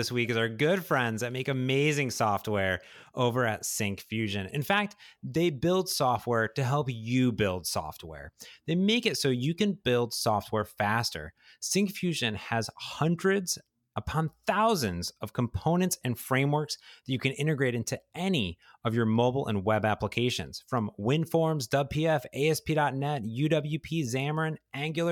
week is our good friends that make amazing software over at Syncfusion. In fact, they build software to help you build software. They make it so you can build software faster. Syncfusion has hundreds upon thousands of components and frameworks that you can integrate into any of your mobile and web applications from WinForms, WPF, ASP.NET, UWP, Xamarin, Angular,